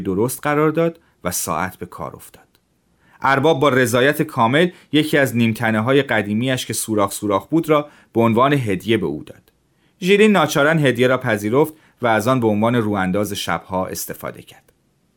درست قرار داد و ساعت به کار افتاد ارباب با رضایت کامل یکی از نیمتنه های قدیمیش که سوراخ سوراخ بود را به عنوان هدیه به او داد ژیلین ناچارن هدیه را پذیرفت و از آن به عنوان روانداز شبها استفاده کرد